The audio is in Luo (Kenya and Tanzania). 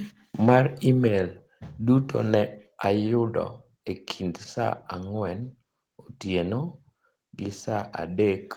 mar email duto ne ayudo e kind saa ang'wen otieno gi saa adek